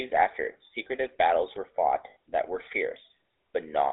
after, secretive battles were fought that were fierce, but not